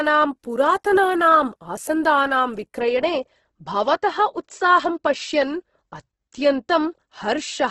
पुरातनानां आसन्दानां विक्रयणे भवतः उत्साहम् पश्यन् अत्यन्तं हर्षः